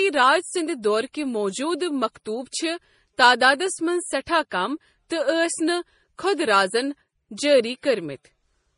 راج سٕنٛددورٕكۍ موٗجوٗدٕ مختوٗب چھ تعدادس منٛز سیٹھاہ كم تہِ ٲسۍ نہٕ خۄد رازن جٲری كٔرمٕتۍ ۔